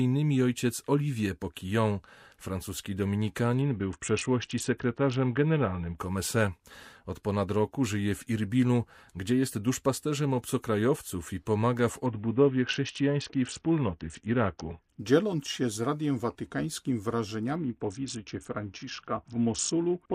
m.in. ojciec Olivier Poquillon. Francuski dominikanin był w przeszłości sekretarzem generalnym komese. Od ponad roku żyje w Irbilu, gdzie jest duszpasterzem obcokrajowców i pomaga w odbudowie chrześcijańskiej wspólnoty w Iraku. Dzieląc się z Radiem Watykańskim wrażeniami po wizycie Franciszka w Mosulu,